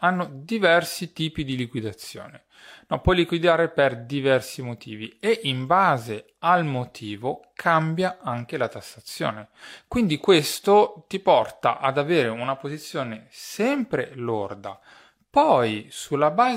hanno diversi tipi di liquidazione. No, puoi liquidare per diversi motivi e in base al motivo cambia anche la tassazione. Quindi questo ti porta ad avere una posizione sempre lorda. Poi, sulla base